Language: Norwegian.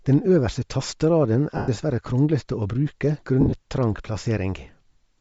Den øverste tasteraden dessverre kronglete å bruke grunnet trang plassering.